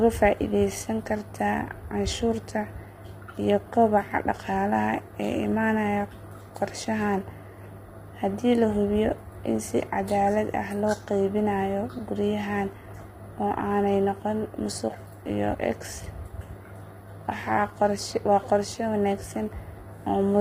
oga faideysan karta canshurtaa iyo kobaca daqalaha ee imanayo ,korshahan hadii lahubiyo in sii cadalad ah loqeybinayo guriyahan oo anayn noqonin nusuq iyo ex waa qorsho wanagsan oo